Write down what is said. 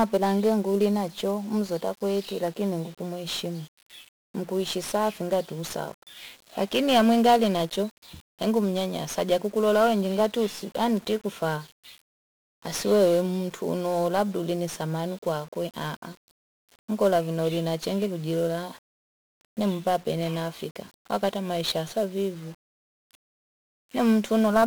umapilangia ngu lina cho, mzota kwetu, lakini ngu kumuishi mtu. Mkuishi safi nga tuhusawa. Lakini ya mwinga lina cho, ngu mnyanya saja kukulolawe njinga tu, anitikufa. Asiwewe mtu, noo, labdu lini samanu kwa kwenye aaa. Mkola vino lina chengi kujilola. Ni mpapa ene na afika, wakata maisha, savivu. Ni mtu noo,